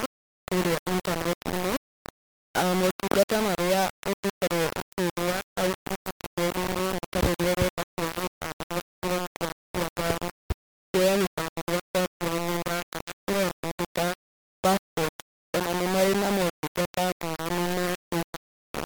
kũrĩa intaneti-inĩ. Motungata marĩa ũngĩkorwo ũkĩgĩa hau eCitizen-inĩ nĩ ta rĩrĩa ũrenda kuoya gĩbandĩ gĩaku gĩagutwarithia ngari, kuoya gĩbandĩ gĩa kwambia wĩra, kana kuoya kĩndũ ta pacipoti, ona nĩ marĩ na motungata ngũrani ma kũigithia